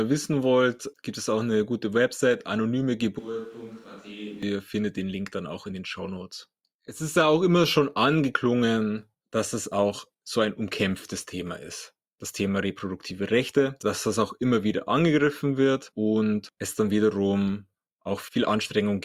wissen wollt, gibt es auch eine gute Website anonymegeburt.at. Wir findet den Link dann auch in den Show Notes. Es ist ja auch immer schon angeklungen, dass es auch so ein umkämpftes Thema ist. Das Thema reproduktive Rechte, dass das auch immer wieder angegriffen wird und es dann wiederum auch viel Anstrengung